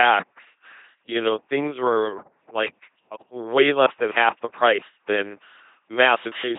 tax, you know, things were like way less than half the price than Massachusetts,